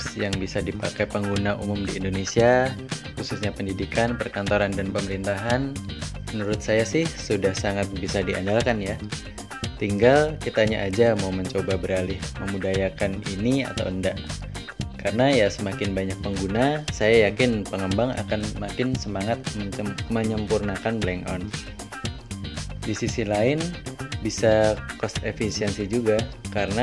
yang bisa dipakai pengguna umum di Indonesia, khususnya pendidikan, perkantoran, dan pemerintahan, menurut saya sih sudah sangat bisa diandalkan ya. Tinggal kitanya aja mau mencoba beralih memudayakan ini atau enggak. Karena ya semakin banyak pengguna, saya yakin pengembang akan makin semangat menyempurnakan Blank On. Di sisi lain, bisa cost efisiensi juga karena